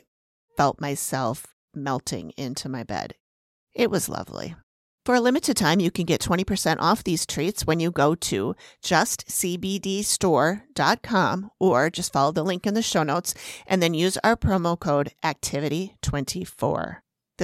felt myself melting into my bed. It was lovely. For a limited time, you can get 20% off these treats when you go to justcbdstore.com or just follow the link in the show notes and then use our promo code ACTIVITY24.